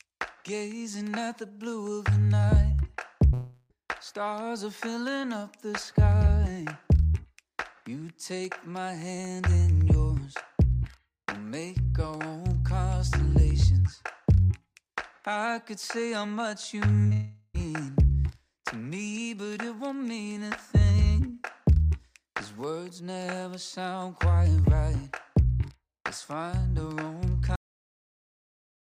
gazing at the blue of the night. Stars are filling up the sky. You take my hand in yours. We'll make our own constellations. I could say how much you mean to me, but it won't mean a thing. Cause words never sound quite right. It's fine.